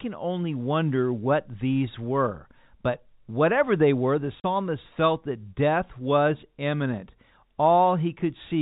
can only wonder what these were. But whatever they were, the psalmist felt that death was imminent. All he could see